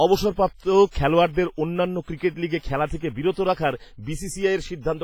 অবসরপ্রাপ্ত খেলোয়াড়দের অন্যান্য ক্রিকেট লীগে খেলা থেকে বিরত রাখার বিসিসিআইয়ের সিদ্ধান্তটা